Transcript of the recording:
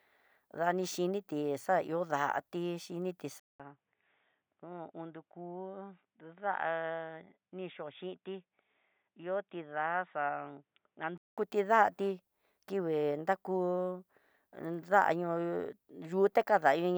danixhiniti xahió da'á, tixni ti xa'á un uduku da'a nichi xhiti ndotida xa'an, nanduti dati kivii nraku, daño yudekadaiñia